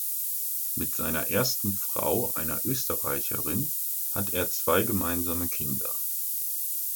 Mit seiner ersten Frau, einer Österreicherin, hat er zwei gemeinsame Kinder.